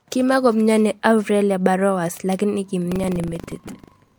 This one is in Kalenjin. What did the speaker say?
Kimakomyani Aurelia Burrowers lakini kimyoni metit